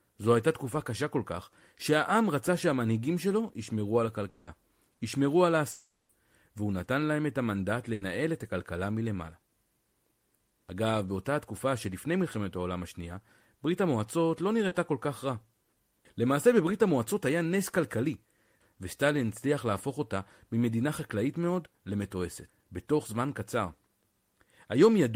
זו הייתה תקופה קשה כל כך, שהעם רצה שהמנהיגים שלו ישמרו על הכלכלה, ישמרו על העסקים, והוא נתן להם את המנדט לנהל את הכלכלה מלמעלה. אגב, באותה התקופה שלפני מלחמת העולם השנייה, ברית המועצות לא נראתה כל כך רע. למעשה בברית המועצות היה נס כלכלי, וסטלין הצליח להפוך אותה ממדינה חקלאית מאוד למתועסת, בתוך זמן קצר. היום ידוע